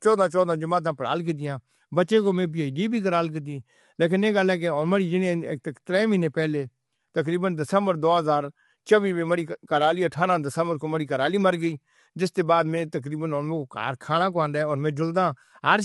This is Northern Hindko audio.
چودہ چودہ جماعتاں پڑھال کیتیاں۔ بچے کے میں جیڑی پی ایچ ڈی کھاللال کیتی۔ ترے مہینے پہلے تقریبا دسمبر دو ہزار چوبی میں دو ہزار دسمبر وچ اٹھارہ دسمبر کو ماڑی کھر آلی مر گئی۔ جس دی بعد میں گھر کھانا کھانے اوندا اے میں جلداں، ہر